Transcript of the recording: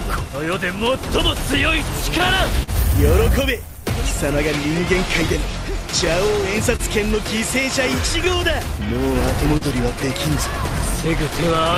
この世で最も強い力喜べ貴様が人間界での蛇王演殺剣の犠牲者1号だもう後戻りはできんぞ防ぐ手はあ